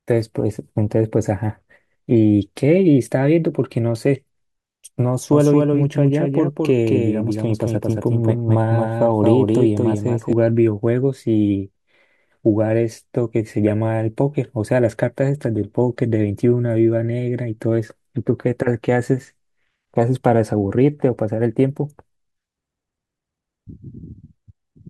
Entonces, pues, entonces, pues, ajá. ¿Y qué? Y estaba viendo porque no sé. No suelo ir mucho allá porque digamos que mi pasatiempo me- más favorito y demás es jugar videojuegos y jugar esto que se llama el póker, o sea, las cartas estas del póker de 21, viva negra y todo eso. ¿Y tú qué tal? ¿Qué haces? ¿Qué haces para desaburrirte o pasar el tiempo?